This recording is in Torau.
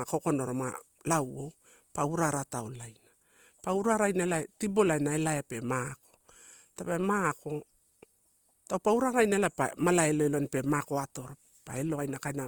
kokonoro ma lauou pa urarai taulaina pa uraraina ela tibola ana elaia pe mako, tape mako, taupe uraraina elapa mala elo elo waina pe mako atorod, pa elo waina kaina